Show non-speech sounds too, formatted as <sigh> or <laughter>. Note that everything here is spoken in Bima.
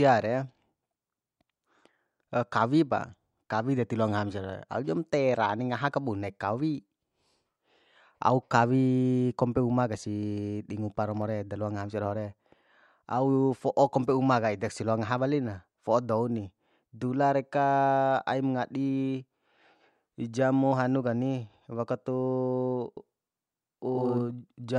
sia re <hesitation> kawi pa kawi de tiloa ngaham sia re alujam tera ni ngaha kabunek kawi au kawi kompe uma kasi di ngupa romo re da loa ngaham sia doho re au fo'o kompe uma ka edek si loa ngaha wali na fo'o dou ni dula reka aim ngadi jamo hanu kani wakatu <hesitation>